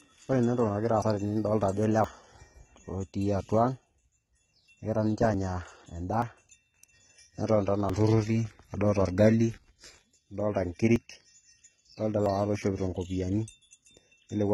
Ore naa entoki nagira aasa tene nidolta ajo ilewa otii atua ang ,egira ninche anya endaa .netonita anaa iltururi adolta orgali, adolta nkirik ,adolta ilewa ware oishopito nkopiyiani ,lelekwa